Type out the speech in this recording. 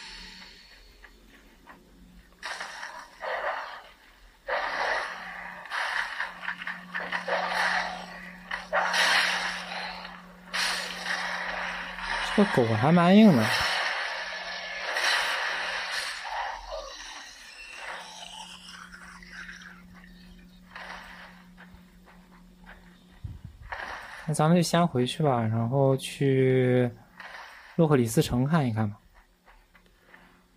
这狗还蛮硬的，那咱们就先回去吧，然后去洛克里斯城看一看吧。